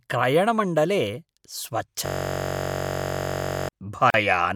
क्रयणमण्डले स्वच्छतायाः भयानकः